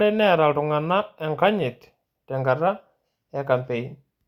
neeta ltung'ana enkanyit tenkata e kampein